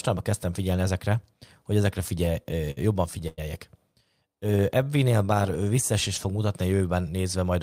mostanában kezdtem figyelni ezekre, hogy ezekre figyelj, jobban figyeljek. Ebbinél bár visszaesés fog mutatni a jövőben nézve majd